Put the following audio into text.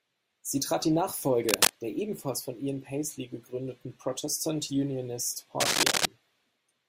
Sie trat die Nachfolge der ebenfalls von Ian Paisley gegründeten "Protestant Unionist Party" an.